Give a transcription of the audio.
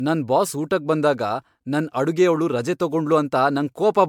ನನ್ ಬಾಸ್ ಊಟಕ್ ಬಂದಾಗ್ ನನ್ ಅಡುಗೆಯವ್ಳು ರಜೆ ತಗೊಂಡ್ಳು ಅಂತ ನಂಗ್ ಕೋಪ